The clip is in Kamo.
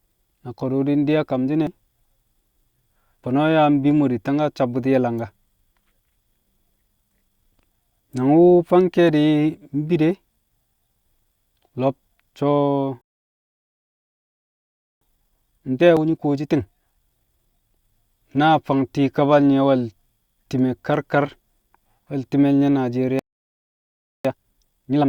na ko̱du̱ di̱ a kamshi̱n di̱, fo̱no̱ yaa bimo di̱ ntangka sabbu̱ti̱ na langka. Nang wu̱ fang ke̱e̱di̱ nbi de lo̱b so̱ nte̱e̱ wu̱ nyi̱ kuwoshi ti̱ng naa fang ti̱i̱ kabal we̱l ti̱me̱ kar kar we̱l ti̱me̱l nye̱ Najeriya, nyi̱ lamshi̱